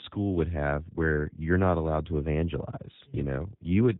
school would have where you're not allowed to evangelize you know you would